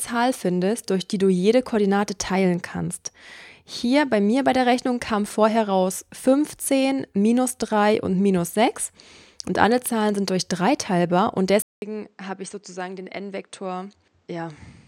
Zahl findest, durch die du jede Koordinate teilen kannst. Hier bei mir bei der Rechnung kam vorher raus 15, minus 3 und minus 6. Und alle Zahlen sind durch 3 teilbar und deswegen habe ich sozusagen den n-Vektor ja,